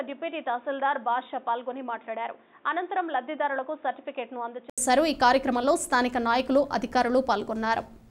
deputy తహసీల్దార్ బాషా పాల్గొని మాట్లాడారు అనంతరం లబ్ధిదారులకు సర్టిఫికేట్ను అందజేశారు ఈ కార్యక్రమంలో స్థానిక నాయకులు అధికారులు పాల్గొన్నారు